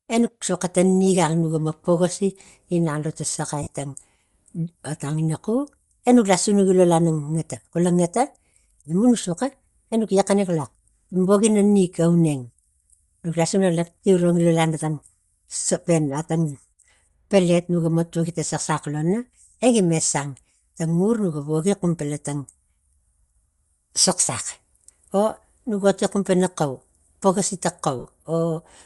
E nuk saxo ta nik ang nuga mo pogosi inang lo ta saxai tang otang ina xuk enuk lasinuki lo lana ngata xula ngat enuk nuk suxa enuk laxlax ta vok ina nik ga uneng nuk lasanuk enuk tiu rongi ta lana sospen a tang palet nuga mo tuaki tang saxsax lo no egi me sang tangur nugavok xumpana tang saxsax o nuk oti xumpana xau poxosi ta xau o